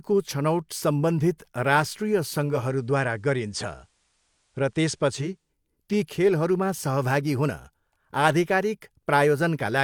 छनौट सम्बन्धित राष्ट्रिय सङ्घहरूद्वारा गरिन्छ र त्यसपछि ती खेलहरूमा सहभागी हुन आधिकारिक प्रायोजनका